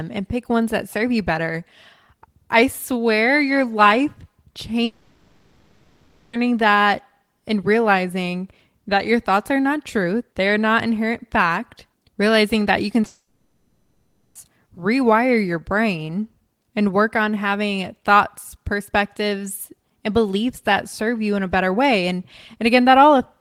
and pick ones that serve you better, I swear your life changes, Learning that and realizing that your thoughts are not truth, they are not inherent fact, realizing that you can rewire your brain, and work on having thoughts, perspectives, and beliefs that serve you in a better way. And, and again, that all